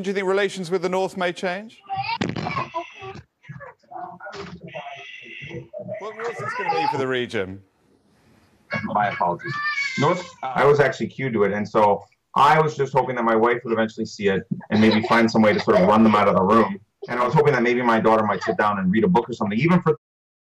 Do you think relations with the North may change? what this going to be for the region? My apologies. North, I was actually cued to it, and so I was just hoping that my wife would eventually see it and maybe find some way to sort of run them out of the room. And I was hoping that maybe my daughter might sit down and read a book or something, even for 30 seconds